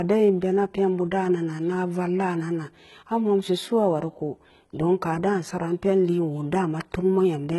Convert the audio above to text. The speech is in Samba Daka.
kaden ebena penbu do'unna nan avallanan-nan a momsi gu'awariko donkada'an ensaran penlienwo dama tun mo'u nyamdenga